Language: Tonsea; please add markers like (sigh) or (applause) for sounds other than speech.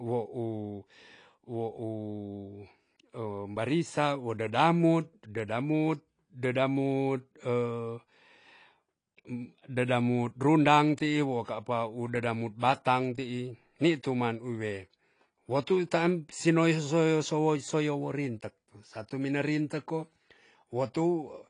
wo u- wou (hesitation) barisa wo dedamut, dedamut dedamut (hesitation) dedamut rundang ti'i wo kapa dedamut batang ti'i ni tuman u we. wo tu taan sinoi so siwoi sowoyoi rintek tu satu mine rintek ko watu